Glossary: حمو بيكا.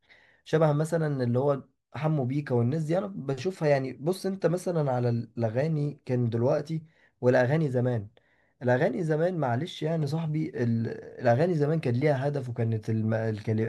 شبه مثلا اللي هو حمو بيكا والناس دي انا بشوفها يعني بص انت مثلا على الاغاني كان دلوقتي والاغاني زمان الاغاني زمان معلش يعني صاحبي ال- الاغاني زمان كان ليها هدف وكانت الم... الكل...